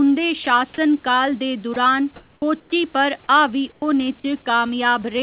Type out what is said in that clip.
उं'दे शासनकाल दे दुरान कोच्चि पर हावी होने च कामयाब